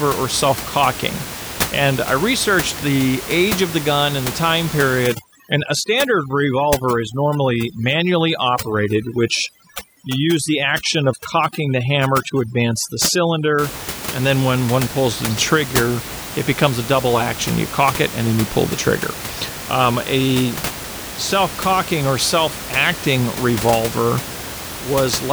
or self cocking. And I researched the age of the gun and the time period. And a standard revolver is normally manually operated, which you use the action of cocking the hammer to advance the cylinder. And then when one pulls the trigger, it becomes a double action. You cock it and then you pull the trigger. Um, a self cocking or self acting revolver was